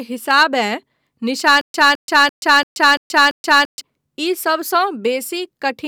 हिसाबेँ निशानेबाजीक ई सभसँ बेसी कठिन